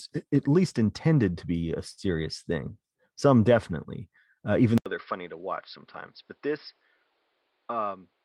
at least intended to be a serious thing. Some definitely, uh, even though they're funny to watch sometimes. But this, um,